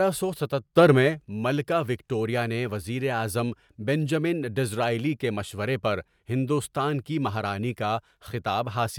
سو ستتر میں ملکہ وکٹوریہ نے وزیر اعظم بنجمن ڈزرائیلی کے مشورے پر ہندوستان کی مہارانی کا خطاب حاصل